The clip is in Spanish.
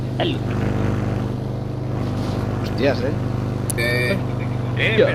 Hostias, eh. Eh, eh